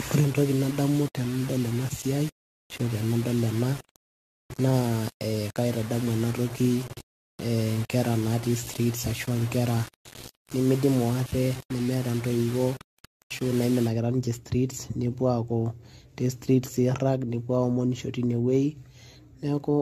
ore entoki nadamu tenadol ena siai ashu tenadol ena naa eh, kaitadamu enatoki eh inkera natii streets ashua inkera nimidimu ate nemeeta intoiwuo ashu naiminakita ninche streets nepuo aaku te streets irrag nepuo aomonisho tinewueji neeku